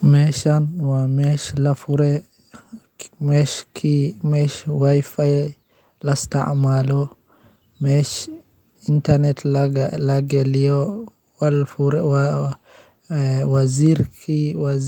WiFi-ga guud ee la heli karo waa adeeg internet oo laga isticmaali karo meelo badan sida makhaayadaha, hoteelada, garoomada diyaaradaha, iyo goobo